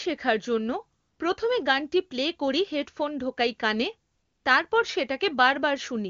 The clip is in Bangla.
শেখার জন্য প্রথমে গানটি প্লে করি হেডফোন ঢোকাই কানে, তারপর সেটাকে বারবার শুনি